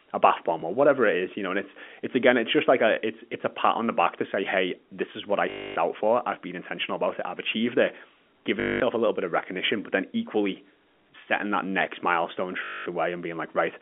a bath bomb or whatever it is, you know. And it's it's again, it's just like a it's it's a pat on the back to say, hey, this is what I out for. I've been intentional about it. I've achieved it. Giving yourself a little bit of recognition, but then equally setting that next milestone straight away and being like, right,